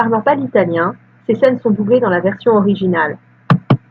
parlant pas l’italien, ses scènes sont doublées dans la version originale.